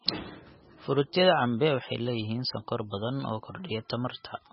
Fruityada cambe waxay leeyihiin sonkor badan oo kordhiya tamarta.